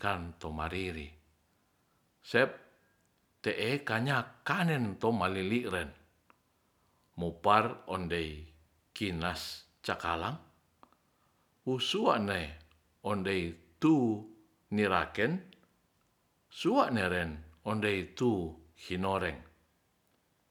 tomariri sep te'e kanyak kane to malili'ren mo par ondei kinas cakalang wu usa'ne ondei tu miraken sua' ne ren ondei tu hinoreng